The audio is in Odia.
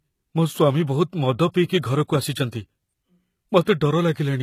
ମୋ ସ୍ୱାମୀ ବହୁତ ମଦ ପିଇକି ଘରକୁ ଆସିଚନ୍ତି । ମତେ ଡର ଲାଗିଲାଣି,